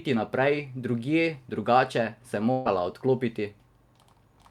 naprej, drugje, drugače, sem morala odklopiti.